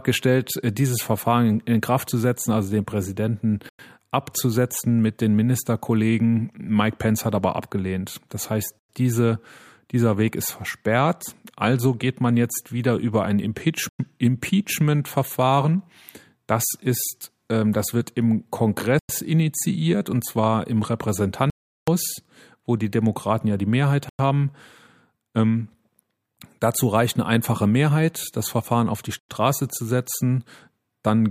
gestellt, äh, dieses Verfahren in Kraft zu setzen, also den Präsidenten abzusetzen mit den Ministerkollegen. Mike Pence hat aber abgelehnt. Das heißt, diese, dieser Weg ist versperrt. Also geht man jetzt wieder über ein Impeach Impeachment-Verfahren. Das ist, ähm, das wird im Kongress initiiert und zwar im Repräsentantenhaus, wo die Demokraten ja die Mehrheit haben. Ähm, Dazu reicht eine einfache Mehrheit, das Verfahren auf die Straße zu setzen. Dann